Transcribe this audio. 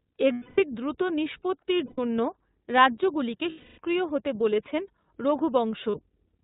এগুলির দ্রুত নিষ্পত্তীর জন্যও রাজ্যগুলিকে, সক্রিয় হতে বলেছেন, রঘুবংশ